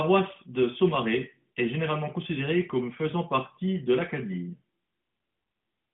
paroisse de Saumarez est généralement considérée comme faisant partie de l'Acadie.